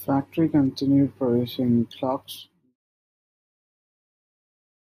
factory continued producing clocks, known for their high quality and low